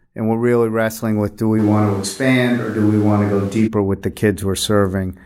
and we're really wrestling with: do we want to expand or do we want to go deeper with the kids we're serving